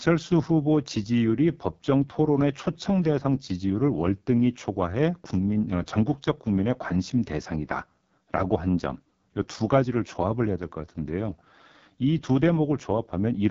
안철수 후보 지지율이 법정 토론의 초청 대상 지지율을 월등히 초과해 국민 어, 전국적 국민의 관심 대상이다라고 한 점. 이 두 가지를 조합을 해야 될 것 같은데요. 이두 대목을 조합하면